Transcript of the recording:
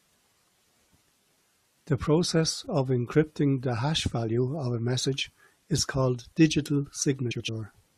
The process of encrypting the hash value of a message is called digital signature.